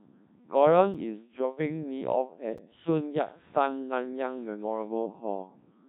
Gorden is dropping me off at Sun Yat Sen Nanyang Memorial Hall